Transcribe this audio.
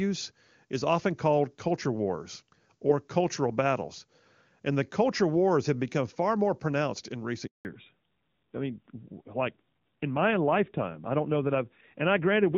is often called culture wars or cultural battles. And the culture wars have become far more pronounced in recent years. I mean, like in my lifetime. I don't know that I've and I granted